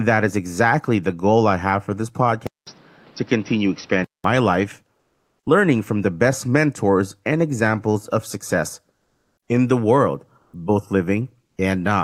that is exactly the goal I have for this podcast to continue expanding my life, learning from the best mentors and examples of success in the world, both living and not,